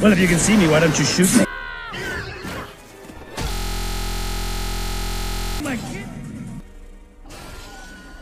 Well, if you can see me, why don't you shoot me?